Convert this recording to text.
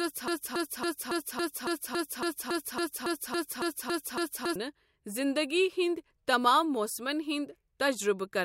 ژٕ بناونہٕ، زِنٛدٕگی ہٕنٛدۍ تمام موسمَن ہُنٛد تجرُبہٕ